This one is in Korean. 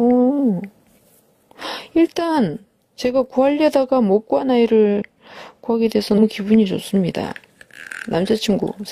오. 어. 일단 제가 구하려다가 못 구한 아이를 구하게 돼서 기분이 좋습니다 남자친구